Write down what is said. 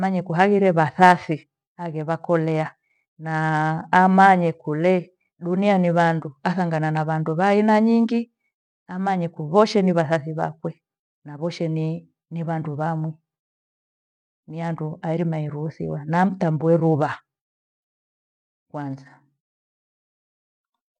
amanye kuhaghire vathasi hage vakolea na- a amani kule. Dunia ni vandu achaghamane na vandu va aina nyingi amanye kuvoshe ni vathathi vakwe na voshe ni- ni vandu vanu. Nihandu haerima eeruhusiwa na mtambue ruva kwanza.